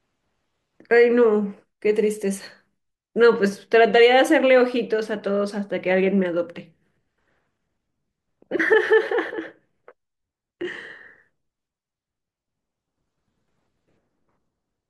Ay, no, qué tristeza. No, pues trataría de hacerle ojitos a todos hasta que alguien me adopte.